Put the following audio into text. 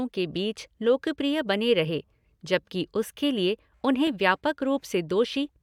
के बीच लोकप्रिय बने रहे, जबकि उसके लिए उन्हें व्यापक रूप से दोषी